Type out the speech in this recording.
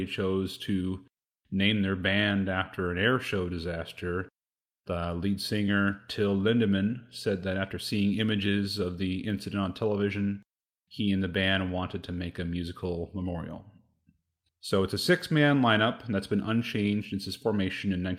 chose to name their band after an airshow disaster. The lead singer, Till Lindemann, said that after seeing images of the incident on television, he and the band wanted to make a musical memorial. So it's a six man lineup that's been unchanged since its formation in